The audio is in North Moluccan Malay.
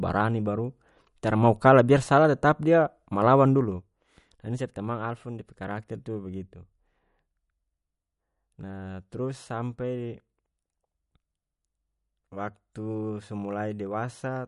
barani baru tara mau kalah biar salah tetap dia malawan dulu ini saya pe tamang alfons dia pe karakter tu begitu nah trus sampe waktu so mulai dewasa